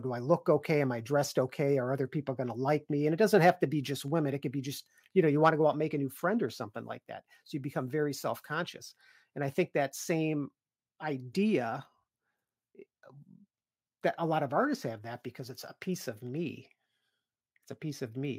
do i look okay am i dressed okay are other people going to like me and it doesn't have to be just women it could be just you know you want to go out and make a new friend or something like that so you become very self-conscious and i think that same idea eh, that a lot of artists have that because it's a piece of me it's a piece of me